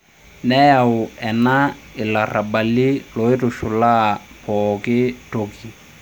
neyau ena ilarabali loitushulaa poki toki.